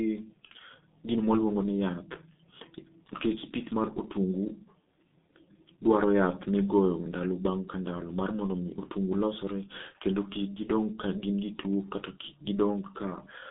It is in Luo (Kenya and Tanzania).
gi gima waluongo ni yath nikech pith mar otungu dwaro yath migoyo ndalo bang' ka ndalo mar mondo mi otungu olosre kendo kik gidong ka gin gi tuo kata kik gidong ka